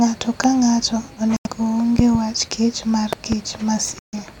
Ng'ato ka ng'ato onego ong'e wachkich markich masie.